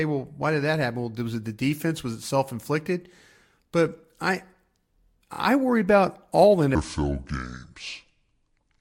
well, why did that happen? Well, was it the defense? Was it self inflicted? But I, I worry about all NFL games.